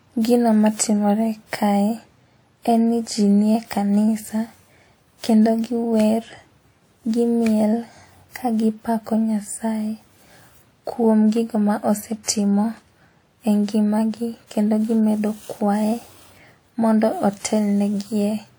Gino matimore kae en ni jii nie kanisa kendo giwer gimiel ka gipako nyasaye kuom gigo ma osetimo e ngima gi kendo gimedo kwaye mondo otelne gie